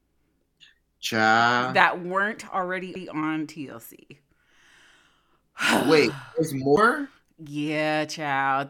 Cha. That weren't already on TLC. Wait, there's more? Yeah, child.